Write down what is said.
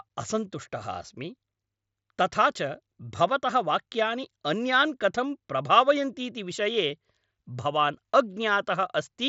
असन्तुष्टः अस्मि, तथा च भवतः वाक्यानि अन्यान् कथं प्रभावयन्तीति विषये भवान् अज्ञातः